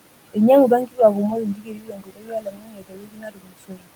Einyang'utua nkituak kumok intikiti tenkoitoi oloing'ang'e tewiki natulusoyie